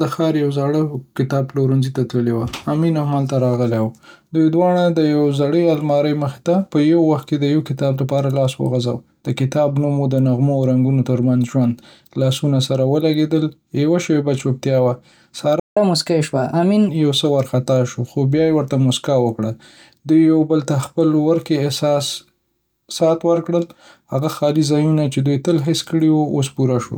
د ښار یوه زاړه کتاب پلورنځي ته تللې وه،. امین هم هلته راغلی و،. دوی دواړه، یوه زړې المارۍ مخې ته، په یو وخت د یوه کتاب لپاره لاس وغځاوه. دا کتاب و: "د نغمو او رنګونو ترمنځ ژوند." لاسونه سره ولګېدل. یوه شېبه چوپتیا... سارا موسکی شوه. امین یو څه وارخطا شو، خو بیا ورته موسکا وکړه. دوی یو بل ته خپل ورکې احساسات ورکړل. هغه خالي ځایونه چې دوی تل حس کړي وو، اوس پوره شوي